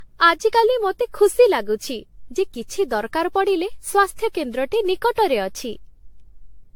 ଆଜିକାଲି ମୋତେ ଖୁସି ଲାଗୁଛି ଯେ, କିଛି ଦରକାର ପଡ଼ିଲେ, ସ୍ୱାସ୍ଥ୍ୟକେନ୍ଦ୍ରଟି ନିକଟରେ ଅଛି।